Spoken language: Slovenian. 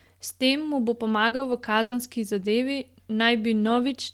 S tem mu bo pomagal v kazenski zadevi, naj bi Novič